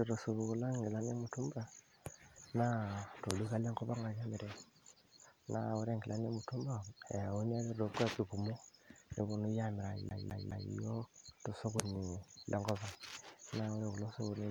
tosupuko lang inkilani emutumba naa tolduka lenkop ang ake emiri naa ore inkilani emutumba eyauni ake tonkuapi kumok neponunui amiraki yiok tosokoni lenkop ang naa ore kulo sokonini